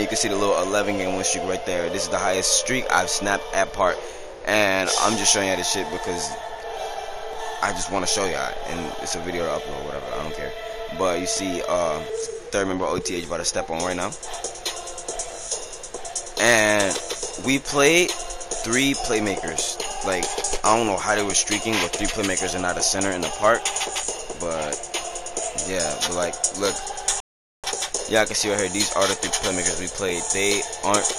you can see the little 11 game win streak right there. This is the highest streak I've snapped at part. And I'm just showing y'all this shit because I just want to show y'all. And it's a video to upload, whatever, I don't care. But you see, uh, third member OTH about to step on right now. And we played three playmakers like I don't know how they were streaking with three playmakers and not a center in the park. But yeah, but like look, y'all can see right here, these are the three playmakers we played. They aren't